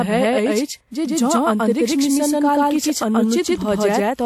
भय अछि जे जँ अन्तरिक्ष मिशन काल किछु अनुचित भऽ जाय तँ